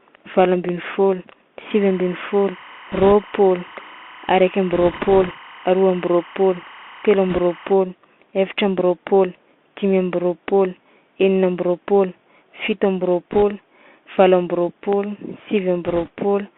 valo ambinifôlo, sivy ambinifôlo, roapôlo, araiky amby roapôlo, aroa amby roapôlo, telo amby roapôlo, efatra amby roapôlo, dimy amby roapôlo, enina amby roapôlo, fito amby roapôlo, valo amby roapôlo, sivy amby roapôlo,